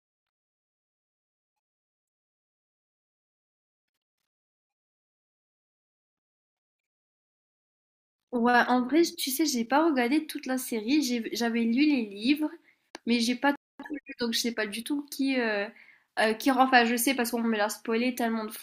Ouais, en vrai, tu sais, j'ai pas regardé toute la série. j'ai- J'avais lu les livres, mais j'ai pas tout lu, donc je sais pas du tout qui, euh, euh, qui rend. Enfin, je sais parce qu'on me l'a spoilé tellement de